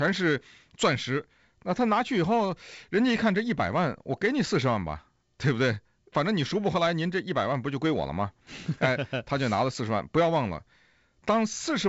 全是钻石，那他拿去以后，人家一看这一百万，我给你四十万吧，对不对？反正你赎不回来，您这一百万不就归我了吗？哎，他就拿了四十万。不要忘了，当四十